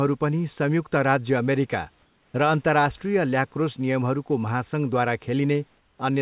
पनि संयुक्त राज्य अमेरिका र अन्तर्राष्ट्रिय ल्याक्रोस नियमहरूको महासङ्घद्वारा खेलिने अन्य